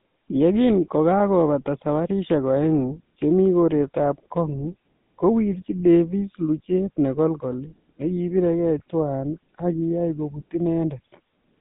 Ye kin kokagobata sabarishek aeng'u chebi keretab kong',Kowirchi Davis luchet ne kolkol nekibiregei tuan ak kiyai kobut inendet.